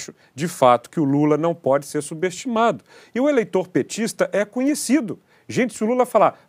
de fato, que o Lula não pode ser subestimado. E o eleitor petista é conhecido. Gente, se o Lula falar,